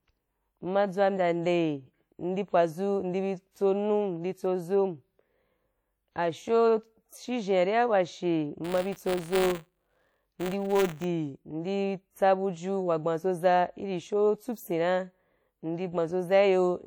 mma dzua mbya nde ndi pwadzu ndi bi tso anum ndi tso zom ashow zhenzhen wa ri wa ba ashe mma bí tso zoo ndi wodi ndi tsa buju wa gbaa zoza í ri asho tsupyií na ndí gba zoza i yo